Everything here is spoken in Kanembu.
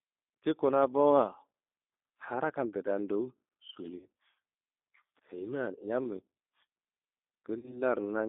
Ti kuna bowowa hara kambe da ndowu soniyi ayimia yammiyi ngillaro